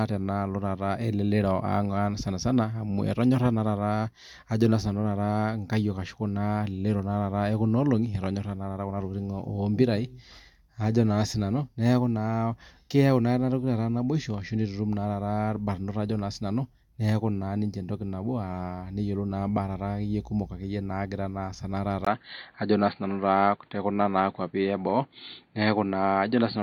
shoti elelero ang sanisani amu etonyora taata nkayiok ashu Kuna elelero ekuna olongi etonyora Kuna tokitin oo mpirai Ajo naa sinanu neeku keyau taata ena toki naibosho ashu nitutum naa taata irbarnot neeku naa ninche entoki nabo neyiolou naa taata ninche mbaa kumok nagira asaa taata tekuna nkwapii eboo neeku Nena